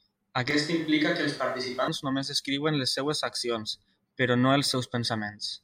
Aquest implica que els participants només descriuen les seves accions, però no els seus pensaments.